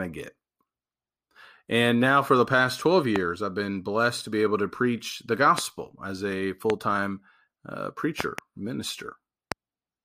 to get. And now, for the past 12 years, I've been blessed to be able to preach the gospel as a full time uh, preacher, minister.